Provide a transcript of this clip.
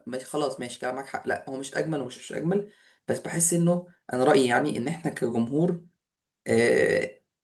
ماشي خلاص ماشي كلامك حق لا هو مش اجمل ومش مش اجمل بس بحس انه انا رايي يعني ان احنا كجمهور آه